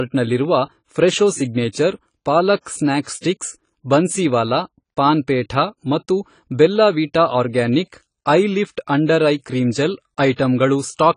ಕಾರ್ಟ್ನಲ್ಲಿರುವ Fresho signature, palak snack sticks, Bansiwala, paan petha, ಮತ್ತು Bella Vita organic, eyelift under eye cream gel, ಐಟಂಗಳು